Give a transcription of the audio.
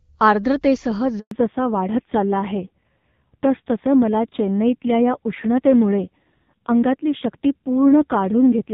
आर्द्रतेसह जसजसा वाढत चालला आहे तसतसं मला चेन्नईतल्या या उष्णतेमुळे अंगातली शक्ती पूर्ण काढून